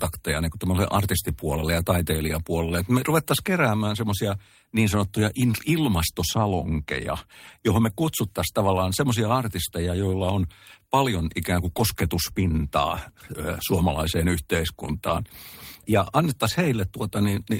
kontakteja niin kuin artistipuolelle ja taiteilijapuolelle, että me ruvettaisiin keräämään semmoisia niin sanottuja ilmastosalonkeja, johon me kutsuttaisiin tavallaan semmoisia artisteja, joilla on paljon ikään kuin kosketuspintaa eh, suomalaiseen yhteiskuntaan. Ja annettaisiin heille tuota, niin, niin,